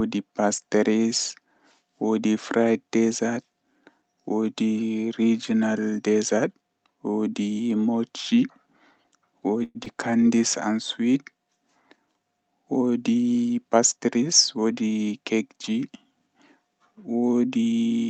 Woodi wakkati feere haa kawye feere, Jamanu man woodi ledde don wolwina himbe amma seito alorni hakkilo ma masin ananata ko leggal man wiyata, Woodi bingel feere o wala ceede wuro man pat yida haala maako nyende odon joodi haa kombi leggal man, Ohediti sei onani leggal man don yecca mo haa oyahata oheba cede nde o yahi babal manbo o hebi ceede o warti wuro man koomoi yidi haala mako o mari